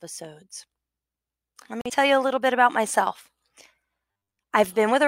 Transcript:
episodes. Let me tell you a little bit about myself. I've been with